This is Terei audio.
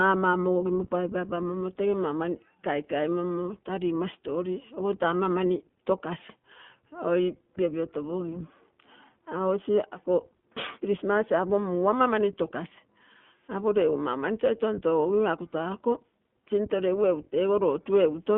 mama mogogimo, paipaipamo tege mau mani kaikaimoimo tee igomma story ogo christmas apo muu ama mani sinto regu